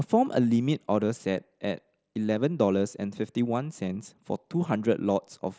perform a Limit order set at eleven dollars and fifty one cents for two hundred lots of